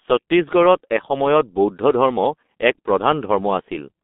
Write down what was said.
চত্তীশগড়ত এসময়ত বৌদ্ধ ধৰ্ম এক প্ৰধান ধৰ্ম আছিল।